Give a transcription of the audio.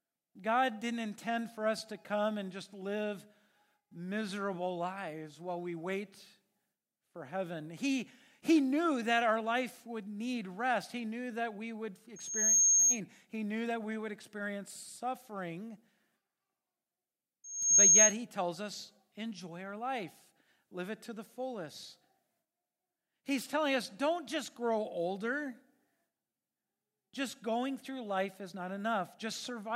God didn't intend for us to come and just live miserable lives while we wait for heaven. He, he knew that our life would need rest. He knew that we would experience pain. He knew that we would experience suffering. But yet, He tells us, enjoy our life live it to the fullest. He's telling us don't just grow older. Just going through life is not enough. Just